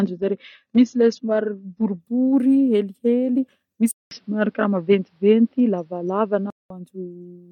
ozinjare, misy le somary boribory helihely, misy le somary kara maventiventy lavalava na voanjo